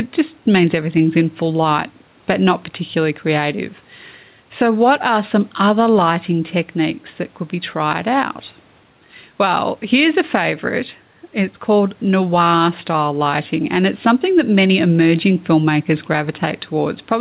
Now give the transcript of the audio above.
it just means everything's in full light, but not particularly creative. So what are some other lighting techniques that could be tried out? Well, here's a favorite it's called noir style lighting, and it's something that many emerging filmmakers gravitate towards, probably